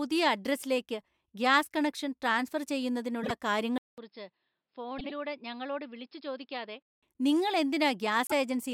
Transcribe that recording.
പുതിയ അഡ്രസ്സിലേക്ക് gas connection transfer ചെയ്യുന്നതിനുള്ള കാര്യങ്ങളെക്കുറിച്ച് ഫോണിലൂടെ ഞങ്ങളോട് വിളിച്ചു ചോദിക്കാതെ നിങ്ങൾ എന്തിനാ ഗ്യാസ് ഏജൻസിയിൽ